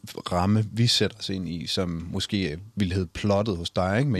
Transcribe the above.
ramme, vi sætter os ind i, som måske ville hedde plottet hos dig, ikke? Men